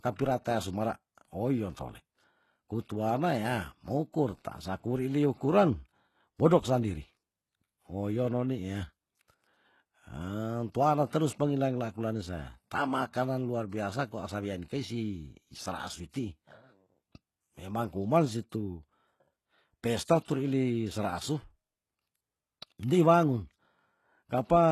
piratas sumara oh iyon tole ko tuana ya mo ukur taasakuri liu kuren bodok sandiri oh iyo noni yah tuana terus pangilang ngila kula ne sea tamakenen luar biasa kwa sa wian nikei si isera asu itu memang kuman situ pesta turi li sera asu ndi wangun ka apa